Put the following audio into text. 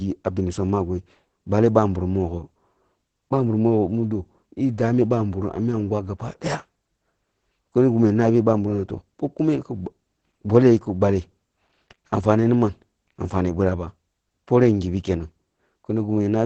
ah mi benisum ah magwoi gballeh babirim mogho babirim mogho mudo yi dabe babirium a mi angwa gaba daya kirí gìma suya nabi babirim na toh, bi kumeyi ku kumeyi gi gballi anfane ni man anfane biraba poreh ngibi kenan kini gimi ya